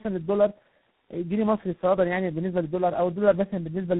مثلا للدولار جنيه مصري افتراضا يعني بالنسبه للدولار او الدولار مثلا بالنسبه